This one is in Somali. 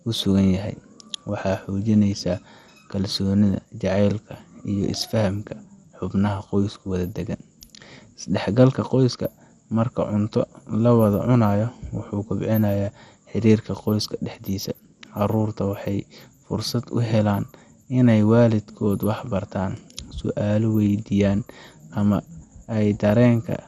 ku sugan yahay. Waxay xoojinaysaa kalsoonida, jacaylka, iyo is fahamka xubnaha qoysku wadaagaan. Is dhexgalka qoyska marka cunto la wada cunayo wuxuu kobciyaa xiriirka qoyska dhexdiisa. Carruurta waxay fursad u helaan inay waalidkood wax ka bartaan, su’aalo weydiiyaan, ama ay dareemaan